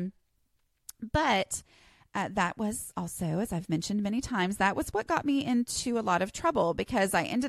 but uh, that was also, as I've mentioned many times, that was what got me into a lot of trouble because I ended